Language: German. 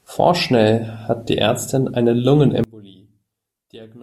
Vorschnell hat die Ärztin eine Lungenembolie